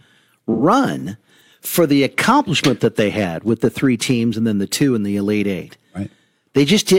run for the accomplishment that they had with the three teams and then the two in the Elite Eight. Right. They just did,